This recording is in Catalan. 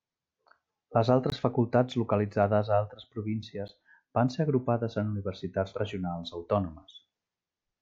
Les altres facultats localitzades a altres províncies van ser agrupades en universitats regionals autònomes.